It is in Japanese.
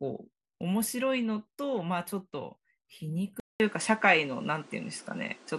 構面白いのと、まあ、ちょっと皮肉というか、社会の、なんていうんですかね、ちょ